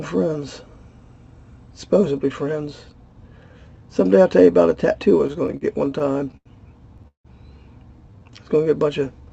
friends, supposedly friends. Someday I'll tell you about a tattoo I was going to get one time. was going to get a bunch of